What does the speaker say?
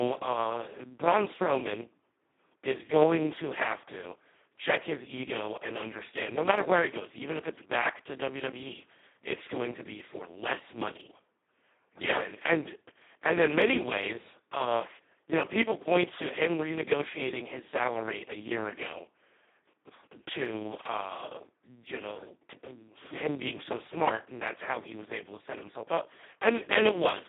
uh, Braun Strowman is going to have to check his ego and understand no matter where he goes, even if it's back to WWE, it's going to be for less money. Yeah. Than, and and in many ways, uh, you know, people point to him renegotiating his salary a year ago to uh you know him being so smart and that's how he was able to set himself up and and it was